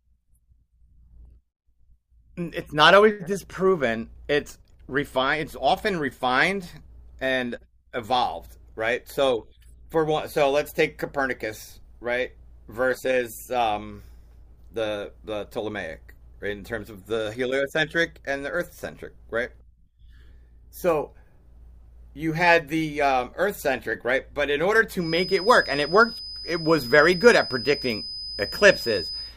it's not always disproven. It's refined it's often refined and evolved, right? So for one so let's take Copernicus, right? Versus um the the Ptolemaic right? in terms of the heliocentric and the earth centric, right? So you had the um, Earth centric, right? But in order to make it work, and it worked, it was very good at predicting eclipses